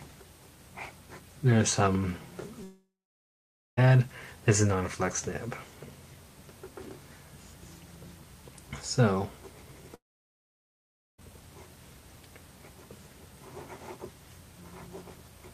there's some had. This is not a flex nib. So